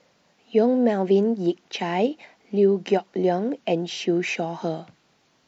Yong Melvin Yik Chye Liew Geok Leong and Siew Shaw Her